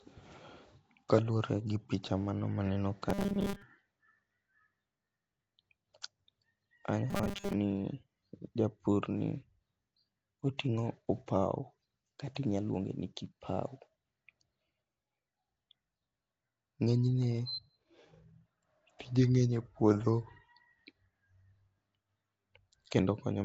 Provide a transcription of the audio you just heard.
Kaluore gi picha mano maneno kaeni, anyawacho ni japurni otingo' opau kati inyalo lwonge' ni kipau, nge'ne tije ngenyie puotho, kendo okonyo